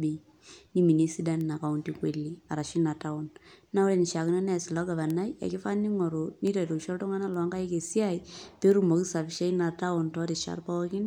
niminie esidan ina county kweli ashu ina town na ore enishakino peas iko gavanai na keyieu ningoru nisho ltunganak lonkaik esiai petumoki aisafisha torishat pookin